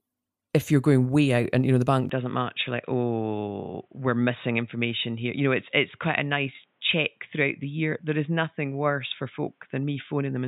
if you're going way out and you know the bank doesn't match, you're like, oh, we're missing information here. You know, it's it's quite a nice check throughout the year. There is nothing worse for folk than me phoning them